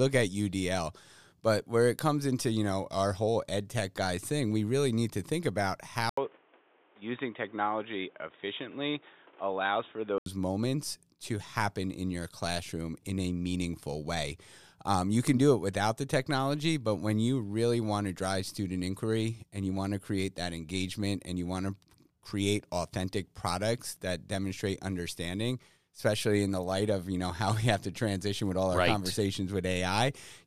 look at UDL. But where it comes into, you know, our whole ed tech guy thing, we really need to think about how using technology efficiently allows for those moments to happen in your classroom in a meaningful way. Um, you can do it without the technology, but when you really want to drive student inquiry and you want to create that engagement and you want to create authentic products that demonstrate understanding, especially in the light of you know how we have to transition with all our right. conversations with AI.